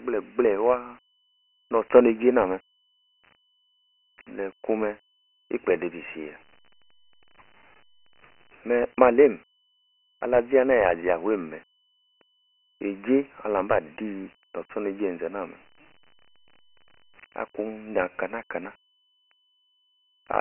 gbleh-gbleh wah nor-tchor neije nah-meh aleyi-ku, meh igbledei bisi-yah, meh maleim alah, zi-yah nia-yah ziakueim meh eije alam bah dii nor-tchor-neije enza-nah-meh akun-naka-kanah